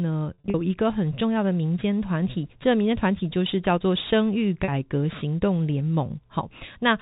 呢，有一个很重要的民间团体，这个民间团体就是叫做生育改革行动联盟。好，那